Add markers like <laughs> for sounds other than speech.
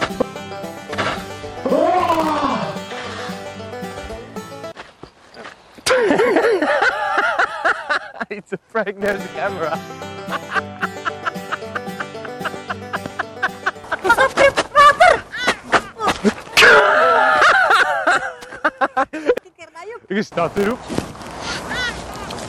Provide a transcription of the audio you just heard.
I need to there's a camera. Je <laughs> staat erop.